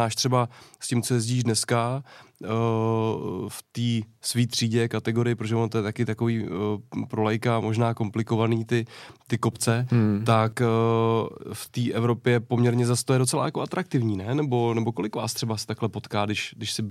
třeba s tím, co jezdíš dneska eh, v té svý třídě, kategorii, protože on to je taky takový eh, pro lajka možná komplikovaný ty, ty kopce, hmm. tak eh, v té Evropě poměrně zase to je docela jako atraktivní, ne? Nebo, nebo kolik vás třeba se takhle potká, když, když si